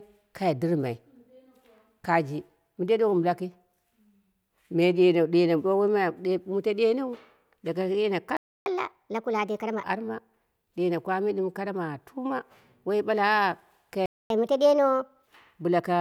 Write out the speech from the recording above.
kai jɨrmai, kaji mɨndei ɗou wom laki me ɗeno ɗeno mɨ duwa woi mɨte denou daga deno kalla lakula kara ma arma, deno kwamii ma kara ma tuma, woi ɓale aa kai mɨte ɗeno bɨla ka